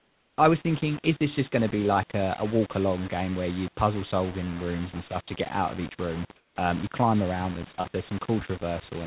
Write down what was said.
I was thinking, is this just going to be like a, a walk along game where you puzzle solve in rooms and stuff to get out of each room? Um, you climb around and stuff. There's some cool traversal